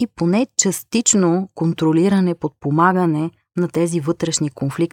и поне частично контролиране, подпомагане на тези вътрешни конфликти,